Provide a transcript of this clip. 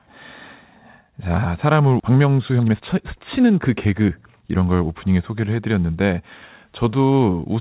자, 사람을 박명수 형님의 스쳐, 스치는 그 개그 이런 걸 오프닝에 소개를 해드렸는데 저도